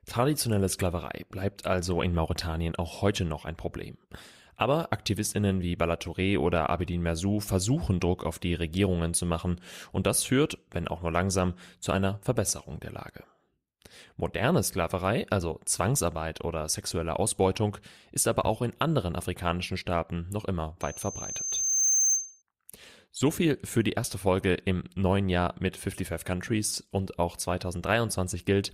Traditionelle Sklaverei bleibt also in Mauretanien auch heute noch ein Problem. Aber AktivistInnen wie Ballatouré oder Abedin Mersou versuchen Druck auf die Regierungen zu machen und das führt, wenn auch nur langsam, zu einer Verbesserung der Lage. Moderne Sklaverei, also Zwangsarbeit oder sexuelle Ausbeutung, ist aber auch in anderen afrikanischen Staaten noch immer weit verbreitet. So viel für die erste Folge im neuen Jahr mit 55 Countries und auch 2023 gilt.